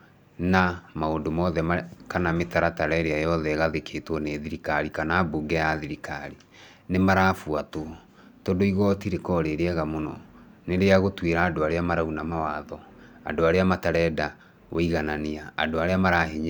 na maũndũ mothe kana mĩtaratara ĩrĩa yothe ĩgathĩkĩtwo nĩ thirikari kana mbunge ya thirikari nĩ marabuatwo. Tondũ igoti rĩkoragwo rĩ rĩega mũno, nĩ rĩa gũtuĩra andũ arĩa marauna mawatho, andũ arĩa matarenda ũiganania, andũ arĩa